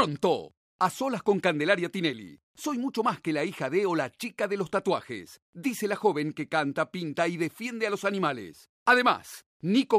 pronto. A solas con Candelaria Tinelli. Soy mucho más que la hija de o la chica de los tatuajes, dice la joven que canta, pinta y defiende a los animales. Además, Nico